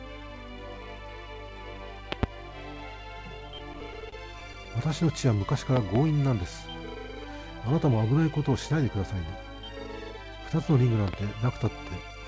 私の血は昔から強引なんですあなたも危ないことをしないでくださいね2つのリングなんてなくたって